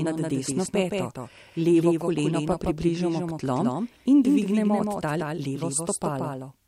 nad desno peto, levo koleno pa približamo k tlom in dvignemo od tal levo stopalo.